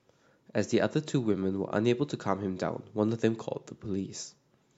as the other two women were unable to calm him down one of them called the police